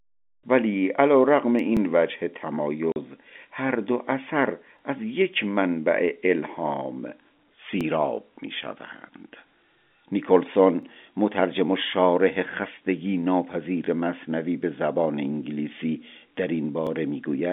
ولی علا رغم این وجه تمایز هر دو اثر از یک منبع الهام سیراب می شوند. نیکلسون مترجم و شارح خستگی ناپذیر مصنوی به زبان انگلیسی در این باره میگوید